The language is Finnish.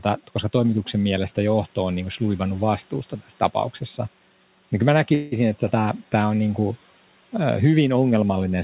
tää, koska toimituksen mielestä johto on niin kuin sluivannut vastuusta tässä tapauksessa. Niin kuin mä näkisin, että tämä, tämä on niin kuin, hyvin ongelmallinen